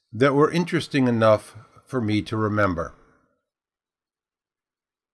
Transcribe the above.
that were interesting enough for me to remember.